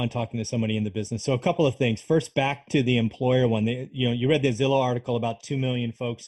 talking to somebody in the business. So a couple of things. First, back to the employer one. They, you know, you read the Zillow article about two million folks.